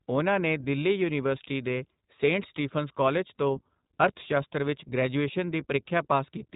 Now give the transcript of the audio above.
ਉਨ੍ਹਾਂ ਨੇ ਦਿੱਲੀ ਯੂਨੀਵਰਸਿਟੀ ਦੇ ਸੇਂਟ ਸਟੀਫੰਸ ਕਾਲਜ ਤੋਂ ਅਰਥਸ਼ਾਸਤਰ ਵਿੱਚ ਗ੍ਰੈਜੂਏਸ਼ਨ ਦੀ ਪ੍ਰੀਖਿਆ ਪਾਸ ਕੀਤੀ।